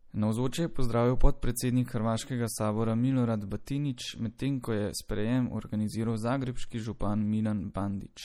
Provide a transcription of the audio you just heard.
Navzoče je pozdravil podpredsednik hrvaškega sabora Milorad Batinić, medtem ko je sprejem organiziral zagrebški župan Milan Bandić.